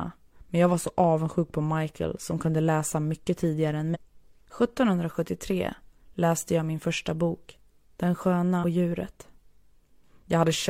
Men jag var så avundsjuk på Michael som kunde läsa mycket tidigare än 1773 läste jag min första bok, Den sköna och djuret. Jag hade